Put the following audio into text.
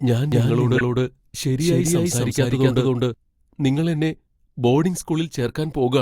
ഞാൻ നിങ്ങളോട് ശരിയായി സംസാരിക്കാത്തതോണ്ട് , നിങ്ങൾ എന്നെ ബോഡിംഗ് സ്കൂളിൽ ചേർക്കാൻ പോകാണോ?